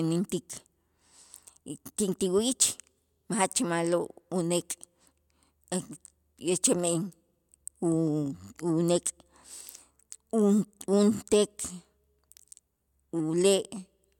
y kin ti uyich jach ma'lo' unek' chemen u- unek' un unteek ule'